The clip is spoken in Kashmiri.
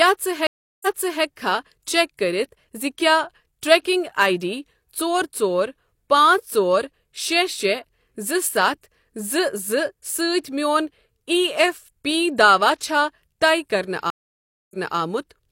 کیٛاہ ژٕ ہیٚککھا چٮ۪ک کٔرتھ زِ کیٛاہ ٹریکنگ آی ڈی ژور ژور پانژھ ژور شےٚ شےٚ زٕ سَتھ زٕ زٕ سۭتۍ میون ایی ایف پی دوا چھا طے کَرنہٕ آمُت؟